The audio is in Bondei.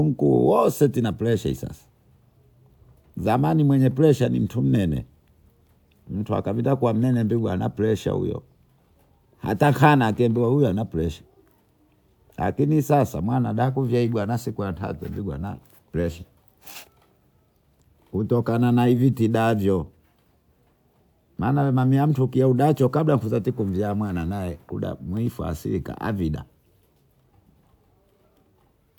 mkuu wose vina presha isasa zamani mwenye presha ni mtu mnene mtukavia mnene an a presha huyo hatahana akiambiwa huyo ana presha akina sasa mwana dakuvyaigwa anasikuya tatu pigana presha kutokana na hiti davyo maana mamiamtu avida